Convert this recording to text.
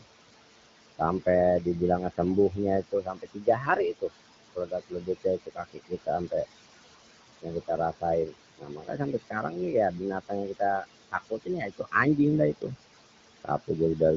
sampai dibilang sembuhnya tuh sampai tiga hari itu sledat sledutnya itu kaki kita ampe yang kita rasain, na mangkanya sampai sekarang nih ya binatangnya kita takutin ya itu anjing dah itu satu juga